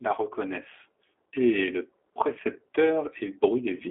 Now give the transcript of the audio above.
la reconnaissent, et le précepteur est brûlé vif.